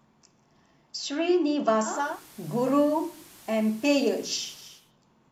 Srinivasa Guru and Peyush